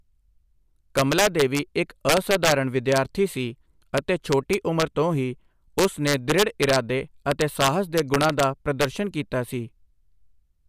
ਕਮਲਾਦੇਵੀ ਇੱਕ ਅਸਧਾਰਨ ਵਿਦਿਆਰਥੀ ਸੀ ਅਤੇ ਛੋਟੀ ਉਂਮਰ ਤੋਂ ਹੀ ਉਸ ਨੇ ਦ੍ਰਿੜ੍ਹ ਇਰਾਦੇ ਅਤੇ ਸਾਹਸ ਦੇ ਗੁਣਾਂ ਦਾ ਪ੍ਰਦਰਸ਼ਨ ਕੀਤਾ ਸੀ।